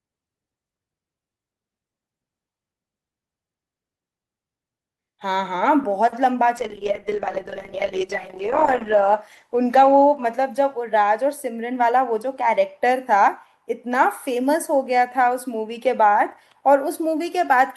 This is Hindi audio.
हाँ हाँ बहुत लंबा चली है दिल वाले दुल्हनिया ले जाएंगे और अ, उनका वो मतलब जब वो राज और सिमरन वाला वो जो कैरेक्टर था इतना फेमस हो गया था उस मूवी के बाद और उस मूवी के बाद